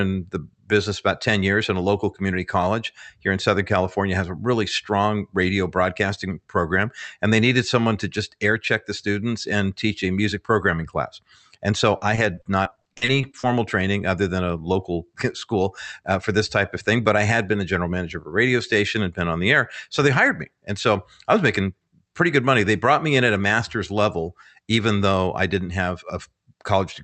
in the business about 10 years in a local community college here in Southern California has a really strong radio broadcasting program and they needed someone to just air check the students and teach a music programming class. And so I had not any formal training other than a local school uh, for this type of thing, but I had been the general manager of a radio station and been on the air. So they hired me. And so I was making pretty good money. They brought me in at a master's level, even though I didn't have a college